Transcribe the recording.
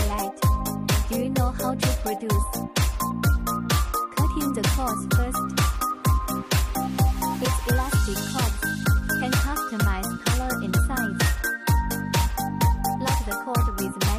light. Do you know how to produce? Cutting the cords first. It's elastic cords. Can customize color and size. Lock the cord with